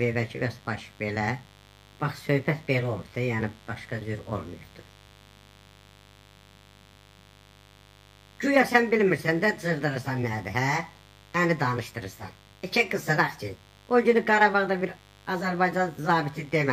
evə ki, bəs baş belə. Bax, söhbət belə olub da, yəni başqa cür olmayıbdır. Güya sən bilmirsən də cırdırırsan nədir, hə? Məni danışdırırsan. İki qısıraq ki, o günü Qarabağda bir Azərbaycan zabiti